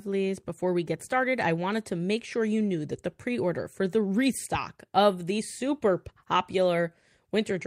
lovelies. Before we get started, I wanted to make sure you knew that the pre order for the restock of the super popular winter